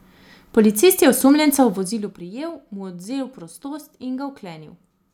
Policist je osumljenca v vozilu prijel, mu odvzel prostost in ga vklenil.